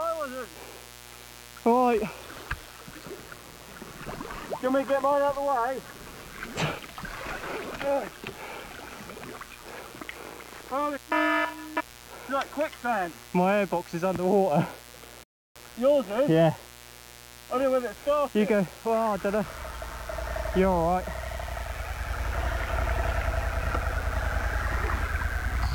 I wasn't. Right. Can we get mine out of the way? Holy. Like quicksand. My airbox is underwater. Yours is? Yeah. I don't know where it started. You go. Oh, I don't know. You alright? I